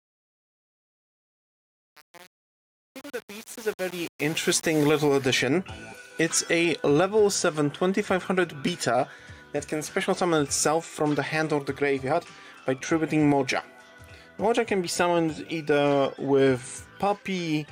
monsters, so that's self-explanatory. King of the Beasts is a very interesting little addition. It's a level 7 2500 beta that can special summon itself from the hand or the graveyard by tributing Moja. Moja can be summoned either with Puppy,